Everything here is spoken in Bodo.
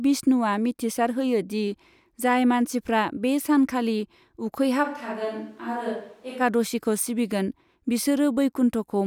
विष्णुआ मिथिसार होयो दि जाय मानसिफ्रा बे सान खालि उखैहाब थागोन आरो एकादशीखौ सिबिगोन, बिसोरो वैकुन्ठखौ